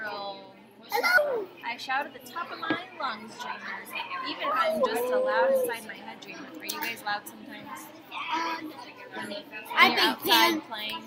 world. Hello! I shout at the top of my lungs, dreamers. Even if I'm just allowed inside my head, dreamers. Are you guys loud sometimes? Um, I bake pans. Playing?